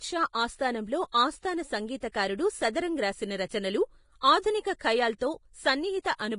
షా ఆస్థానంలో ఆస్థాన సంగీతకారుడు సదరంగ్ రాసిన రచనలు ఆధునిక ఖయాల్తో సన్నిహిత